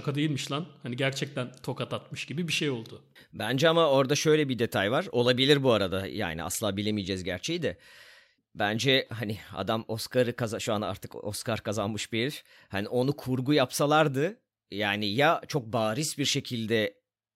şaka değilmiş lan. Hani gerçekten tokat atmış gibi bir şey oldu. Bence ama orada şöyle bir detay var. Olabilir bu arada. Yani asla bilemeyeceğiz gerçeği de. Bence hani adam Oscar'ı kazan şu an artık Oscar kazanmış bir herif. Hani onu kurgu yapsalardı yani ya çok bariz bir şekilde